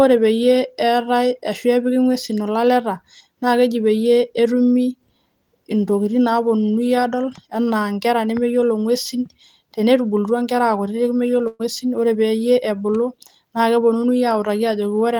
ore peyie eetai ashu epiki ng'uesin ilaleta naake eji peyie etumi intokitin naaponunui aadol enaa nkera nemeyiolo ing'uesin tenetubulutua inkera aa kutitik meyiolo ng'uesin, ore peyie ebulu naake eponunui autaki aajo ore